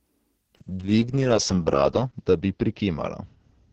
Dvignila sem brado, da bi prikimala.